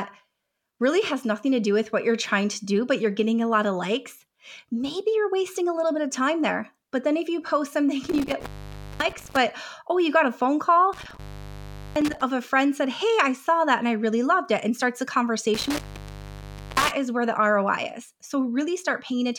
really has nothing to do with what you're trying to do, but you're getting a lot of likes, maybe you're wasting a little bit of time there. But then if you post something and but oh, you got a phone call of a friend said, Hey, I saw that and I really loved it and starts a conversation is where the ROI is. So really start paying